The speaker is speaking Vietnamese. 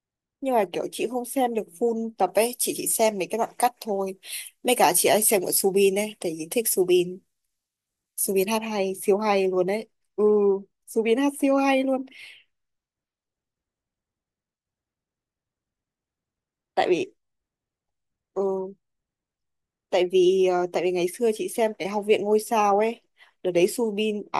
nhưng mà kiểu chị không xem được full tập ấy chị chỉ xem mấy cái đoạn cắt thôi mấy cả chị ấy xem của Subin ấy tại vì thích Subin Subin hát hay siêu hay luôn đấy ừ Subin hát siêu hay luôn tại vì ừ, tại vì ờ, tại vì ngày xưa chị xem cái Học viện ngôi sao ấy đợt đấy Subin Á